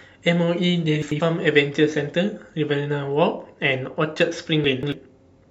M O E Dairy Farm Adventure Centre Riverina Walk and Orchard SPRING Lane